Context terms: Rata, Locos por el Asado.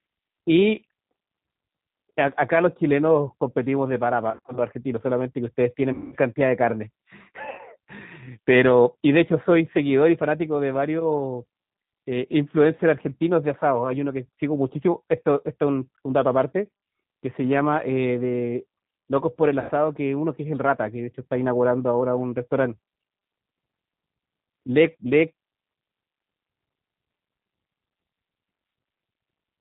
y a- acá los chilenos competimos de par a par con los argentinos, solamente que ustedes tienen cantidad de carne. Pero, y de hecho soy seguidor y fanático de varios eh, influencers argentinos de asado, hay uno que sigo muchísimo, esto, esto es un, un dato aparte, que se llama eh, de Locos por el Asado, que uno que es el Rata, que de hecho está inaugurando ahora un restaurante. Le, le,